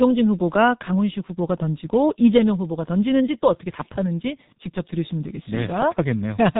박영진 후보가 강훈식 후보가 던지고 이재명 후보가 던지는지 또 어떻게 답하는지 직접 들으시면 되겠습니다. 네, 하겠네요.